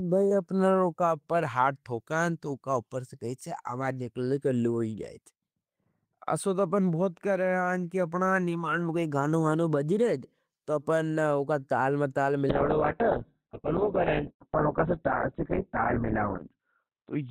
भाई, अपना उका अपर हाट ठोकान, तो उका अपर से गहेंचे, आबाद जेकलने चल्ली होई जायेंचे। असो तो अपना बहुत करे रहा हजंच। कि अपना निमान में काई गानो-गानो बज़ी रहजच। तो अपना उका ताल में ताल मिलावने वाटा, अपना वो करेंच। अपना उका से ताल से काई ताल मिलावने, तो